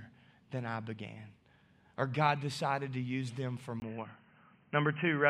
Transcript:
than I began. Or God decided to use them for more. Number two,